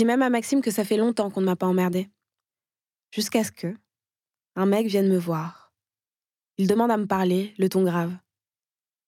dis même à Maxime que ça fait longtemps qu'on ne m'a pas emmerdé. Jusqu'à ce que un mec vienne me voir. Il demande à me parler, le ton grave.